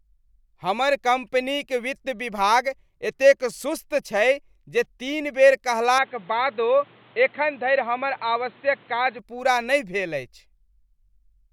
हमर कंपनीक वित्त विभाग एतेक सुस्त छै जे तीन बेर कहलाक बादो एखन धरि हमर आवश्यक काज पूरा नहि भेल अछि।